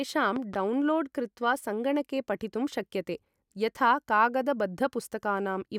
येषां डाउनलोड् कृत्वा सङ्गणके पठितुं शक्यते यथा कागदबद्धपुस्तकानां इव ।